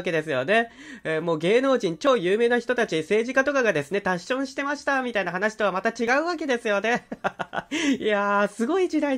けですよね。えー、もう芸能人超有名な人たち、政治家とかがですね、脱ションしてましたみたいな話とはまた違うわけですよね。いやー、すごい時代